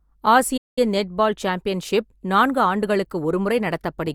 ஆசிய netball championship நான்கு ஆண்டுகளுக்கு ஒரு முறை நடத்தப்படுகிறது.